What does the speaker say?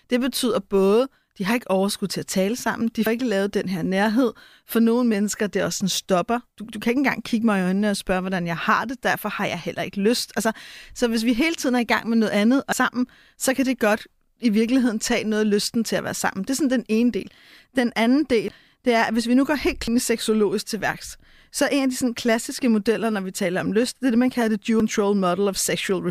Det betyder både, de har ikke overskud til at tale sammen, de ikke lavet den her nærhed. For nogle mennesker, det er også en stopper. Du, du kan ikke engang kigge mig i øjnene og spørge, hvordan jeg har det, derfor har jeg heller ikke lyst. Altså, så hvis vi hele tiden er i gang med noget andet, og sammen, så kan det godt i virkeligheden tage noget af lysten til at være sammen. Det er sådan den ene del. Den anden del, det er, at hvis vi nu går helt klinisk seksologisk til værks, så en af de sådan, klassiske modeller, når vi taler om lyst, det er det, man kalder det Dual Control Model of Sexual